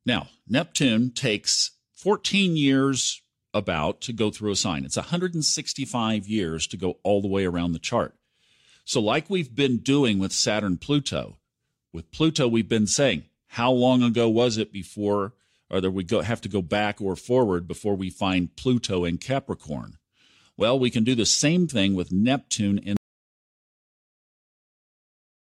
Now, Neptune takes 14 years about to go through a sign. It's 165 years to go all the way around the chart. So, like we've been doing with Saturn Pluto, with Pluto, we've been saying, how long ago was it before, or that we go, have to go back or forward before we find Pluto in Capricorn? Well, we can do the same thing with Neptune in